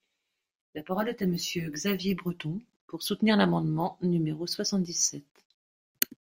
La parole est à Monsieur Xavier Breton, pour soutenir l’amendement numéro soixante-dix-sept.